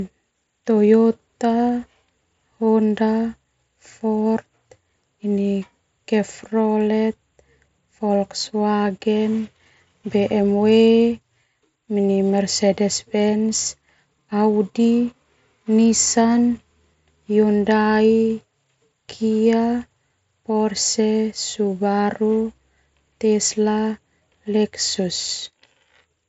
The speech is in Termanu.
Toyota, Honda, Fort, ini Gefrolet, Volkswagen, BMW, Mercedes Benz, Audi, Nissan, Hyundai, KIA, Porsche, Subaru, Tesla, Lexus.